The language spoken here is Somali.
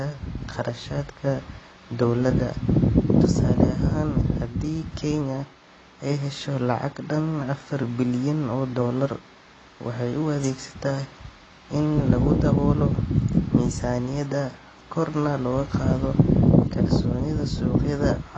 qarashaadka dowladda. Tusaale ahaan, haddii Kenya ay hesho lacag dhan afar bilyan oo doolar, waxay u adeegsataa in lagu daboolo miisaaniyadda, korna loogu qaado kalsoonida suuqyada